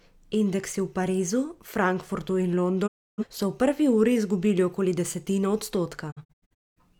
Indeksi v Parizu, Frankfurtu in Londonu so v prvi uri izgubili okoli desetino odstotka.